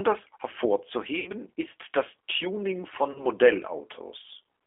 hervorzuheben ist das Tuning von Modellautos.